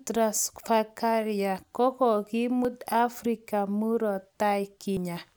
Tsvangarai ko kakimut afrika muratai kinyag